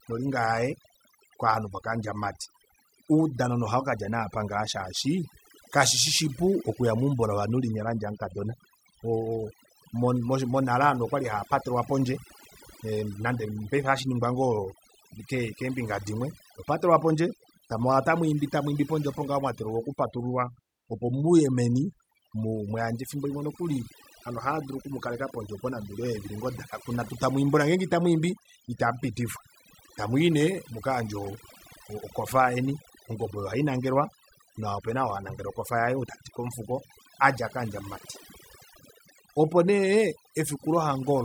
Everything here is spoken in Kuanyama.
nolinga yaye kaanhu vokadja mumati. uudano ohaukadja naapa shaashi kashishi shipu okuya meumbo lovanhu landja mukadona oo monale aanhu okwali haapatelwa pondje ndee nande paife hashi ningwa keembinga dimwe topatelwa pondje tamuhala tamwiimbi tamwiimbi pondje opo ngaho mwa teelela oku patululwa opo muye meni muyandje efimbo limwe nokuli aanhu ohaadulu oku mukaleka pondje oopo nande oule weevili dafika pu nhatu tamwiimbula ngeenge ita mwiimbi itamupitifwa. tamwii nee mukayandje okofa yeni ongobe oyo ohainangelwa nopena oo hanangele okofa oyo ou tadike omufuko adja kaandja mumati opo nee efiku lohango